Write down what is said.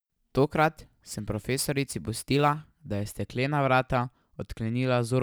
Tokrat sem profesorici pustila, da je steklena vrata odklenila z